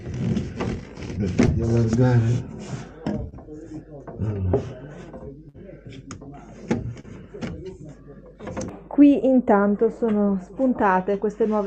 di allargare qui intanto sono spuntate queste nuove